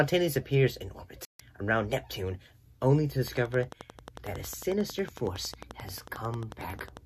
spontaneously appears in orbit around Neptune, only to discover that a sinister force has come back